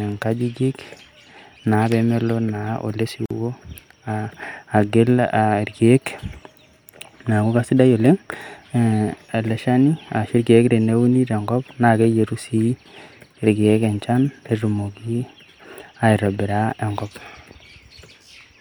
inkajijik naa pemelo naa ele siwuo agil irkeek. Neeku kasidai oleng',ele shani ashu irkeek teneuni tenkop. Na keyietu si irkeek enchan, netumoki aitobira enkop.